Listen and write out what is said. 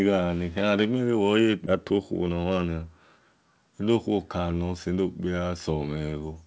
agha re mie ghe yan to khuo nor mhan nia eno khuo kani sel no kpia si mehn gho